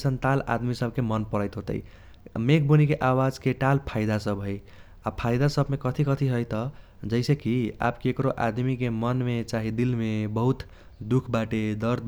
जैसन टाल आदमी सबके मन परैत होतै । मेघबुनीके आवाजके टाल फाइदा सब है । आब फाइदा सबमे कथी कथी है त जैसे कि आब केक्रो आदमीके मनमे चाही दिलमे बहुत दुख बाटे दर्द